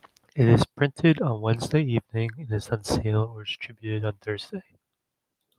It is printed on Wednesday evening and is on sale or distributed on Thursday.